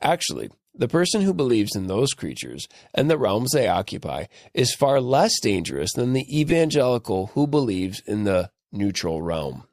Actually, the person who believes in those creatures and the realms they occupy is far less dangerous than the evangelical who believes in the neutral realm.